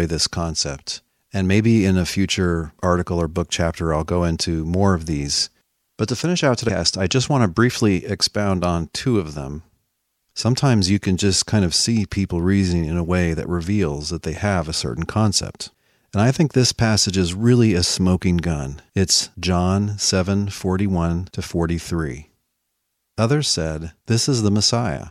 this concept. And maybe in a future article or book chapter, I'll go into more of these. But to finish out today's podcast, I just want to briefly expound on two of them. Sometimes you can just kind of see people reasoning in a way that reveals that they have a certain concept. And I think this passage is really a smoking gun. It's John 7 41 to 43. Others said, This is the Messiah.